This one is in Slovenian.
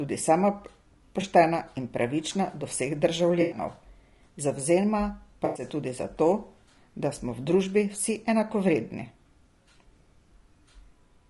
tudi sama poštena in pravična do vseh državljanov, zavzema se tudi za to, da smo v družbi vsi enakovredni.